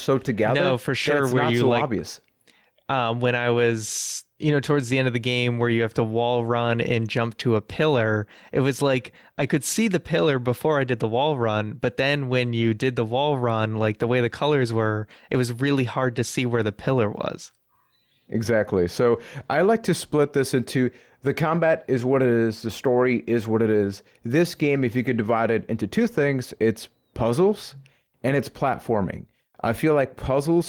so together. No, for sure. Where you so like, obvious. Um, when I was you know, towards the end of the game where you have to wall run and jump to a pillar, it was like I could see the pillar before I did the wall run, but then when you did the wall run, like the way the colors were, it was really hard to see where the pillar was. Exactly. So I like to split this into the combat is what it is, the story is what it is. This game, if you could divide it into two things, it's puzzles and it's platforming. I feel like puzzles